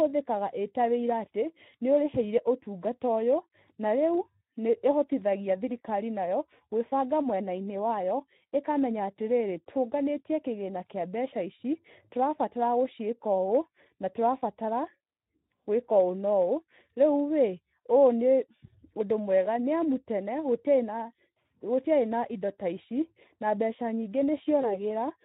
ĩhũthĩkaga ĩta ũira atĩ, nĩ ũrĩhĩire ũtungata ũyũ, na rĩu nĩ ĩhotithagia thirikari nayo, gwĩbanga mwena-inĩ wayo, ĩkamenya atĩrĩrĩ, tũnganĩtie kĩgĩna kĩa mbeca ici, tũrabatara gũciĩka ũũ, na tũrabatara gwĩka ũũ na ũũ. Rĩu rĩ, ũũ nĩ ũndũ mwega nĩ amu tene gũtiarĩ na gũtiarĩ na indo ta ici, na mbeca nyingĩ nĩ cioragĩra,